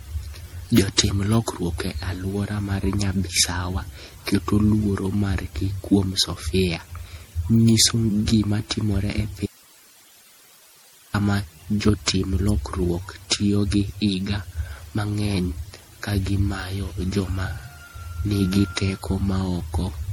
Jotim lokruok e alwora mar Nyabisawa keto luoro margi kuom Sofia, nyiso gima timore e piny kama jotim lokruok tiyo gi higini mang'eny ka gimanyo joma nigi teko maok